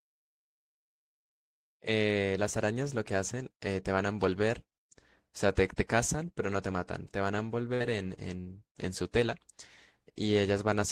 Eh, las arañas lo que hacen, eh, te van a envolver, o sea, te, te cazan, pero no te matan. Te van a envolver en, en, en su tela y ellas van a